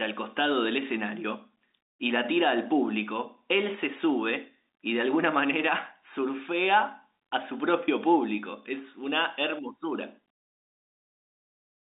al costado del escenario y la tira al público. Él se sube y de alguna manera surfea a su propio público. Es una hermosura.